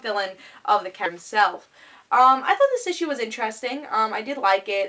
fill-in of the character himself. Um, I thought this issue was interesting. Um, I did like it.